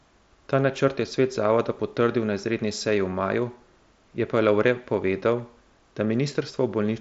Ta načrt je svet zavoda potrdil na izredni seji v maju, je pa Lavre povedal, da ministrstvo